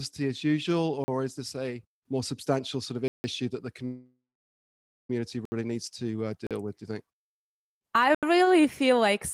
as usual, or is this a more substantial sort of issue that the community really needs to uh, deal with, do you think? I really feel like